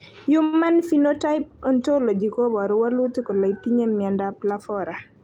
Human Phenotype Ontology koporu wolutik kole itinye Miondap Lafora.